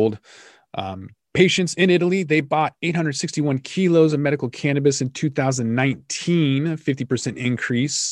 Um, Patients in Italy, they bought 861 kilos of medical cannabis in 2019, 50% increase.